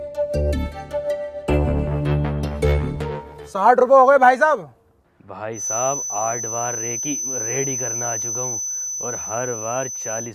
साठ रुपए हो गए भाई साहब भाई साहब आठ बार रेकी रेडी करने आ चुका हूँ और हर बार चालीस